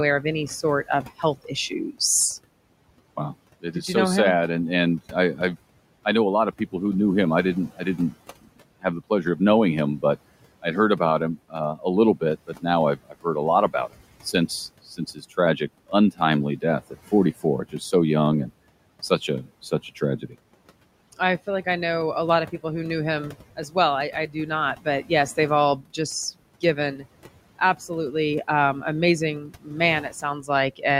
aware of any sort of health issues. Wow. it Did is so sad. And and I, I've I know a lot of people who knew him. I didn't I didn't have the pleasure of knowing him, but I'd heard about him uh, a little bit. But now I've I've heard a lot about him since since his tragic, untimely death at 44, just so young and such a such a tragedy. I feel like I know a lot of people who knew him as well. I, I do not, but yes, they've all just given absolutely um, amazing man. It sounds like